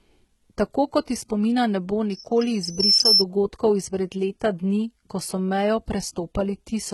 Tako kot iz spomina ne bo nikoli izbrisal dogodkov izpred leta dni, ko so mejo prestopali